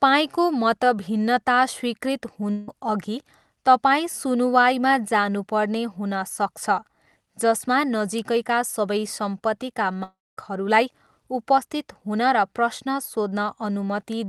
तपाईँको मतभिन्नता स्वीकृत हुनुअघि तपाईँ सुनुवाइमा जानुपर्ने हुन सक्छ, जसमा नजिकैका सबै सम्पत्तिका मालिकहरूलाई उपस्थित हुन र प्रश्न सोध्न अनुमति